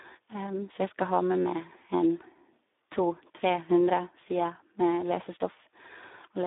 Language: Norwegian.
Så jeg skal ha med meg en to tre hundre sider med lesestoff å